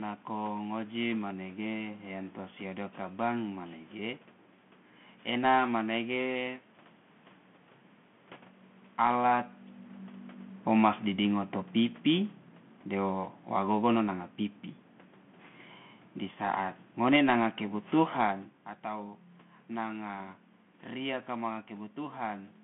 nako ngoji manege yang tosiodaka bank manege ena manege alat womasdidingoto pipi deo wa gogono nanga pipi di saat ngone nanga kebutuhan atau nanga riaka nanga kebutuhan